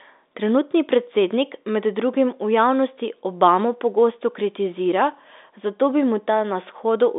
Trenutni predsednik med drugim v javnosti Obamo pogosto ostro kritizira, zato bi mu ta na shodu